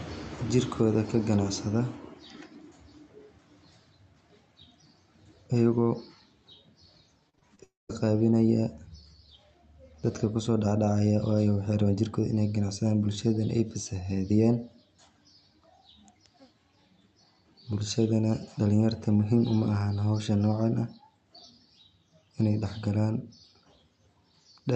jirkooda kaganacsada ayago qaawinaya dadka kuso dhadhacaya waxay raban jirkoda kaganacsadan bulshada aya fasahaadiyan, bulshadana dhalin yarta muhiim uma aha howsha nocan ah inay dhax galaan